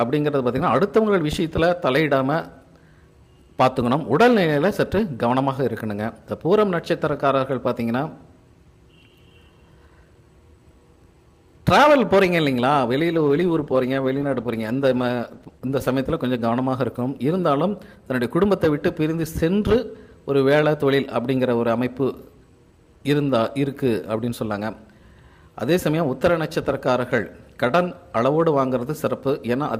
அப்படிங்கிறது பார்த்திங்கன்னா அடுத்தவங்கள் விஷயத்தில் தலையிடாமல் பார்த்துக்கணும் உடல்நிலையில் சற்று கவனமாக இருக்கணுங்க இந்த பூரம் நட்சத்திரக்காரர்கள் பார்த்திங்கன்னா ட்ராவல் போகிறீங்க இல்லைங்களா வெளியில் வெளியூர் போகிறீங்க வெளிநாடு போகிறீங்க அந்த ம இந்த சமயத்தில் கொஞ்சம் கவனமாக இருக்கும் இருந்தாலும் தன்னுடைய குடும்பத்தை விட்டு பிரிந்து சென்று ஒரு வேலை தொழில் அப்படிங்கிற ஒரு அமைப்பு இருந்தால் இருக்குது அப்படின்னு சொன்னாங்க அதே சமயம் உத்தர நட்சத்திரக்காரர்கள் கடன் அளவோடு வாங்குறது சிறப்பு ஏன்னா